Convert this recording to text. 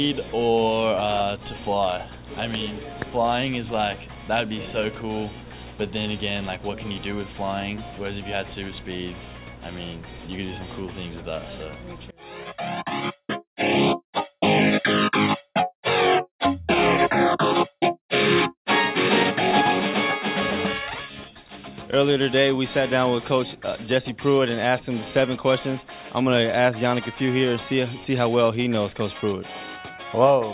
or uh, to fly. I mean, flying is like, that would be so cool. But then again, like, what can you do with flying? Whereas if you had super speed, I mean, you can do some cool things with that. So. Earlier today, we sat down with Coach uh, Jesse Pruitt and asked him seven questions. I'm going to ask Yannick a few here and see, see how well he knows Coach Pruitt. Hello,